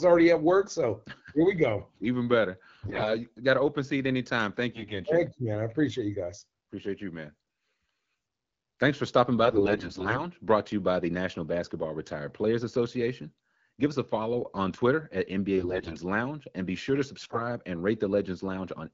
already at work, so here we go. Even better. Yeah. Uh, got an open seat anytime. Thank you again, Thank you, man. I appreciate you guys. Appreciate you, man. Thanks for stopping by the Legends Lounge, brought to you by the National Basketball Retired Players Association. Give us a follow on Twitter at NBA Legends Lounge and be sure to subscribe and rate the Legends Lounge on